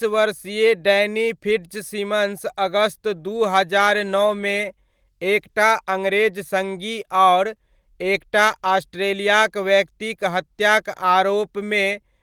वर्षीय Danny Fitzsimons अगस्त दू हजार नओमे एकटा अङ्ग्रेज सङी आओर एकटा ऑस्ट्रेलियाक व्यक्तिक हत्याक आरोपमे